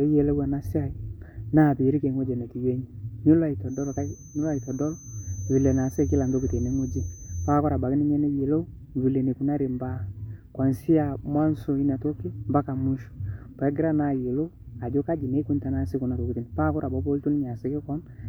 eyiolu eena siai naa peyie iriik ewueji natii ea toki nilo aitodol vile naasi kila kila entoki teene wueji kaa oore abaiki ninye neyiolou[cs[vile naikunari imbaaa kuanzia mwanzo eena toki mbaka mwisho peyie egira naa ayiolou ajo kaji naa eikunari teniasi kuuna tokitin. Pee tenelotu naa ninye asaki keon